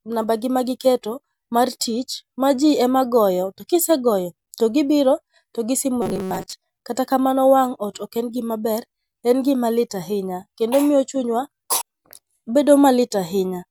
namba gi ma giketo mar tich ma ji ema goyo. To kisegoyo to gibiro to gisimoni mach. Kata kamano wang' ot ok en gima ber, en gima lit ahinya kendo omiyo chunywa bedo malit ahinya